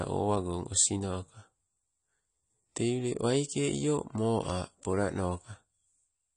owa gong osinoka. Tei ule wakei, io moa pola noka